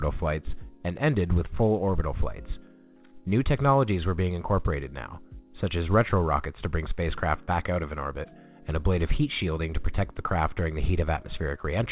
flights and ended with full orbital flights. New technologies were being incorporated now, such as retro rockets to bring spacecraft back out of an orbit, and a blade of heat shielding to protect the craft during the heat of atmospheric reentry.